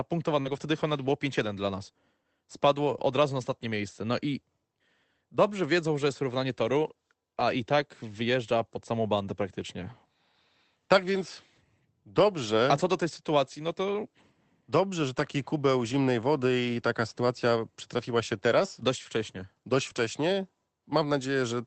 punktowanego, wtedy Honed było 5-1 dla nas. Spadło od razu na ostatnie miejsce. No i dobrze wiedzą, że jest równanie toru, a i tak wyjeżdża pod samą bandę praktycznie. Tak więc dobrze. A co do tej sytuacji, no to Dobrze, że taki kubeł zimnej wody i taka sytuacja przytrafiła się teraz. Dość wcześnie. Dość wcześnie. Mam nadzieję, że